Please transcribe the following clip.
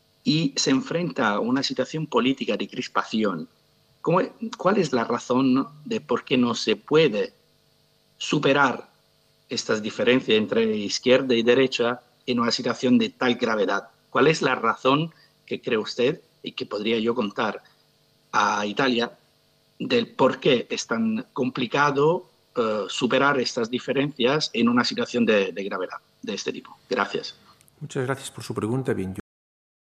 y se enfrenta a una situación política de crispación ¿Cuál es la razón de por qué no se puede superar estas diferencias entre izquierda y derecha en una situación de tal gravedad? ¿Cuál es la razón que cree usted y que podría yo contar a Italia del por qué es tan complicado eh, superar estas diferencias en una situación de, gravedad de este tipo? Gracias. Muchas gracias por su pregunta. Bien, yo